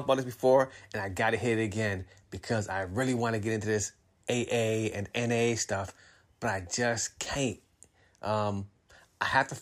about this before, and I gotta hit it again because I really wanna get into this AA and NA stuff, but I just can't. Um, I have to